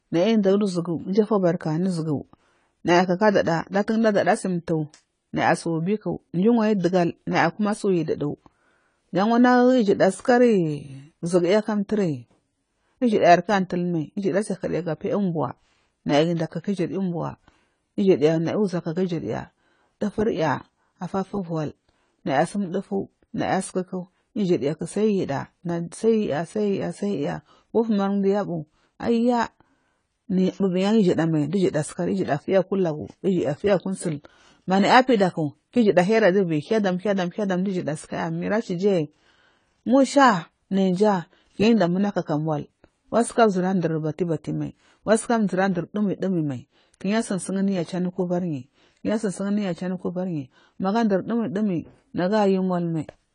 naya dan uju ija fobarka anu zugu naya kaka adada latu du adadasamtu nayasubiku dunanyi dugul nayama su yidudu jan wanu juda sukari um zuguyaku amthiri ijudayarka aiyi tulmai ijudaga sa piya umbo naya ga dakaka iguda umbo ijurya naya uza kaka ijurya dufurya afata uval naya sumdufu naya sukuku ifunya sal yidi sal yiya sai yiya saiyiya kutumargu dunya bu aya bubuyumal dujuta ijuyafuya ulagu fiya aku sil manaya bidaku kujirya ahida duviyi hidant hidam du igurya sukaya. Mira chiji musha yuja kuyi inda munagu kaka mol waska jur adur bati batimal waska zur dur dumi dumi mal kunyi sunsugudiy chu anu kuvaryi kuva sunsuduyi chanu kuvaryi magudur dumi dumi nagu yu motmal.